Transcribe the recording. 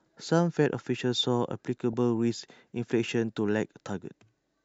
some fed officials saw applicable risk inflation to lag target